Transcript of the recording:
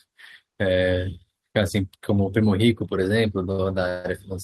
assim como o Primo Rico, por exemplo, do, da área